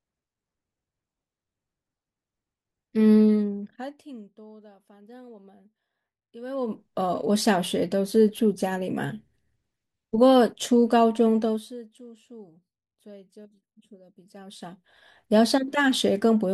嗯，还挺多的。反正我们，因为我呃，我小学都是住家里嘛，不过初高中都是住宿，所以就住的比较少。然后上大学更不